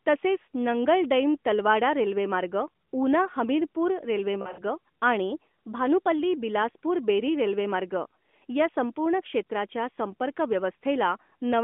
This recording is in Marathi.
तसेच नंगल डैम तलवाड़ा रेल्वे मार्ग, ऊना हमीरपुर रेल्वे मार्ग आणि भानुपल्ली बिलासपुर बेरी रेल्वे मार्ग या सम्पूर्ण क्षेत्राच्या संपर्क व्यवस्थेला